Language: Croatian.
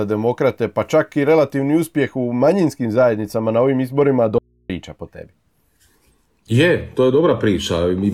demokrate, pa čak i relativni uspjeh u manjinskim zajednicama na ovim izborima dobra priča po tebi? Je, to je dobra priča.